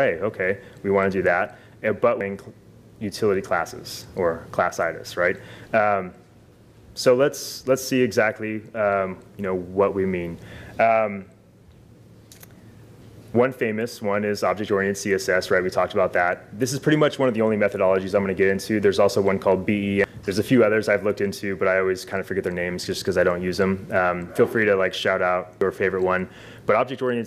way. Okay, we wanna do that. Eh, but employing utility classes or classitis, right? Um, so let's let's see exactly um, you know what we mean. Um, one famous one is object-oriented CSS, right? We talked about that. This is pretty much one of the only methodologies I'm going to get into. There's also one called BEM. There's a few others I've looked into, but I always kind of forget their names just because I don't use them. Um, feel free to like shout out, your favorite one. But object-oriented